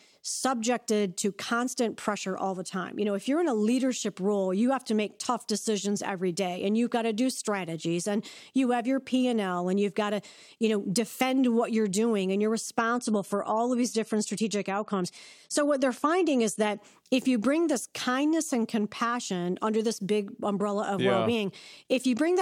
subjected to constant pressure all the time. You know, if you're in a leadership role, you have to make tough decisions every day and you've got to do strategies and you have your P&L and you've got to, you know, defend what you're doing and you're responsible for all of these different strategic outcomes. So what they're finding is that if you bring this kindness and compassion under this big umbrella of yeah. well-being, if you bring